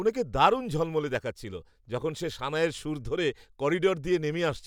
কনেকে দারুণ ঝলমলে দেখাচ্ছিল, যখন সে সানাইয়ের সুর ধরে করিডোর দিয়ে নেমে আসছিল।